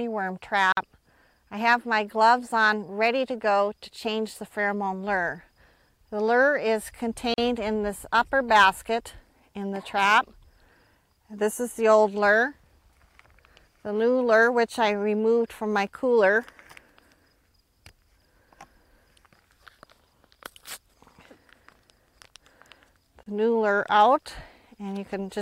armyworm trap. I have my gloves on ready to go to change the pheromone lure. The lure is contained in this upper basket in the trap. This is the old lure. The new lure, which I removed from my cooler. The new lure out, and you can